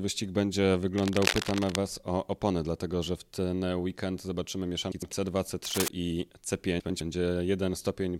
wyścig będzie wyglądał, pytamy Was o opony, dlatego że w ten weekend zobaczymy mieszanki C2, C3 i C5. Będzie jeden stopień